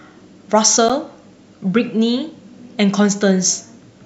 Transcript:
Russell Brittny and Constance